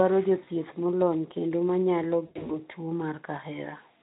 dwaro jothieth molony kendo manyalo gengo tuo mar kahera